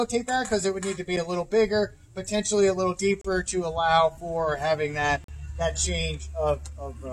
facilitate that because it would need to be a little bigger, potentially a little deeper to allow for having that, that change of, of uh,